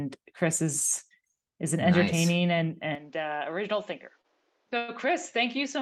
Chris is is an entertaining nice. and and uh, original thinker. So Chris, thank you so much for